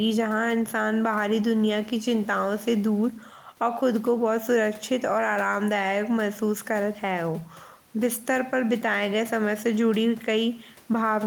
जहां इंसान बाहरी दुनिया की चिंताओं से दूर और खुद को बहुत सुरक्षित और आरामदायक महसूस करत हैगो। विस्तार पर बिताये गये समय से जुड़ी हुई कई